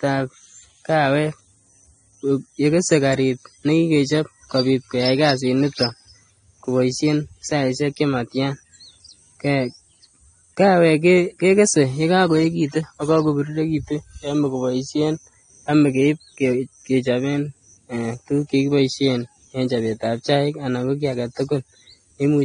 kawek nekese karit nekikechop kobit koyai kasiniton koboishen saishek chematian, kawek kekese yekakoekitu yekoko birirekitu cheome koboishen, yome keib kechoben tukuk chekiboishen en chobetab chaik anan ko kii aketukul neimuche